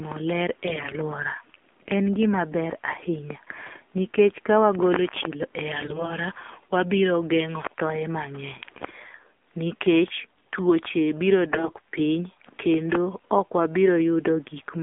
ler e aluora. En gima ber ahinya. Nikech ka wagolo chilo e aluora, wabiro geng'o thoe mang'eny. Nikech tuoche biro dok piny kendo okwabiro yudo gik